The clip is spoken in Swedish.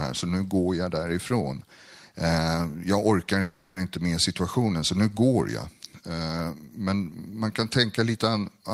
här, så nu går jag därifrån. Eh, jag orkar inte med situationen, så nu går jag. Eh, men man kan tänka lite an,